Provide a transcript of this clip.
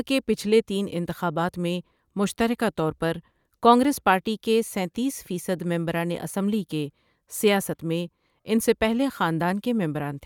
کے پچھلے تین انتخابات میں مشترکہ طور پر، کانگریس پارٹی کے سینتیس فیصد ممبران اسمبلی کے سیاست میں ان سے پہلے خاندان کے ممبران